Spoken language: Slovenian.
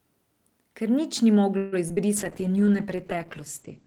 Ker nič ni moglo izbrisati njune preteklosti.